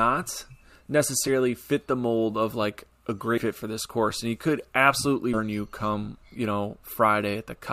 not necessarily fit the mold of like a great fit for this course, and he could absolutely burn you come you know Friday at the cut.